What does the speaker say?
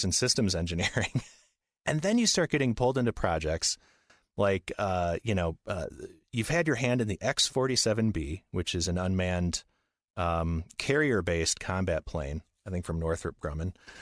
in systems engineering. and then you start getting pulled into projects like, uh, you know, uh, you've had your hand in the X 47B, which is an unmanned um, carrier based combat plane. I think from Northrop Grumman,